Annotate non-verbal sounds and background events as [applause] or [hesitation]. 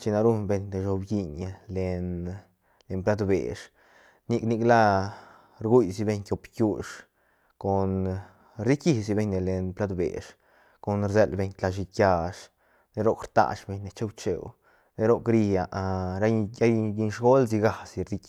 china ruñ beñ te shoblliñ len plat besh nic- nic la rgui si beñ tiop bkiush con rdiquisi beñne len plat besh con rselbeñ tla shiiht kiash roc rtashbeñne cheu- cheu de roc ri [hesitation] ra lliñ-lliñ sgol sigasi rdiki